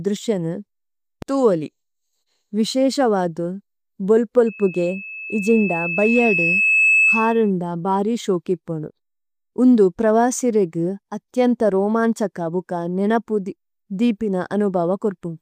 ദ്രുഷ്യനു തൂവലി। വിഷേഷവാദു ബൊല്പല്പുഗെ ഇജിന്ന ബയാഡ ഹാരണ്ഡ ബാരി ശോകിപ്പനു। ഉന്നു പ്രവാസിരെഗു അത്യംത്ത രോമാംചക്ക ഉകാ നിനപുദി ദിപിന അനുഭാവ കൊര്പുനു।